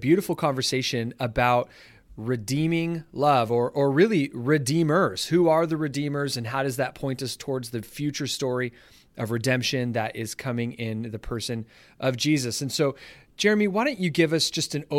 beautiful conversation about redeeming love or or really redeemers who are the redeemers and how does that point us towards the future story of redemption that is coming in the person of Jesus and so Jeremy, why don't you give us just an